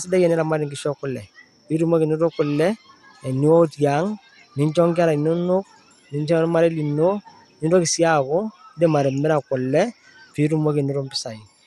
teniramata nkishu ekule pee itumoki anoto kule niiok tiang' nincho nkerra inonok, nincho ormarei lino nintoki sii aaku iindim atimira kule pee itumoki anoto impisai,